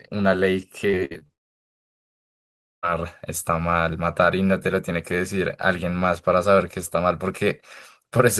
una ley que robar, está mal matar y no te lo tiene que decir alguien más para saber que está mal porque por eso